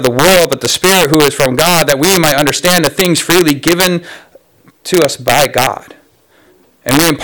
the world, but the Spirit who is from God, that we might understand the things freely given to us by God. And we